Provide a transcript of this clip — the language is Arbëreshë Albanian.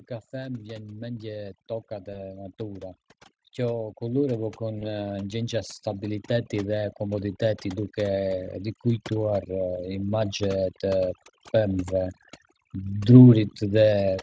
kafe, më vjen në mendje toka dhe natyra. Kjo kulur evokon ndjenja stabiliteti dhe komoditeti, duke rikujtuar imazhe të pemëve, drurit dhe